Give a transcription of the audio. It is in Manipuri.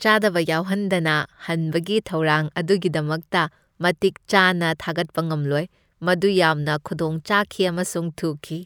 ꯈꯨꯗꯣꯡꯆꯥꯗꯕ ꯌꯥꯎꯍꯟꯗꯅ ꯍꯟꯕꯒꯤ ꯊꯧꯔꯥꯡ ꯑꯗꯨꯒꯤꯗꯃꯛꯇ ꯃꯇꯤꯛ ꯆꯥꯅꯥ ꯊꯥꯒꯠꯄ ꯉꯝꯂꯣꯏ, ꯃꯗꯨ ꯌꯥꯝꯅ ꯈꯨꯗꯣꯡ ꯆꯥꯈꯤ ꯑꯃꯁꯨꯡ ꯊꯨꯈꯤ ꯫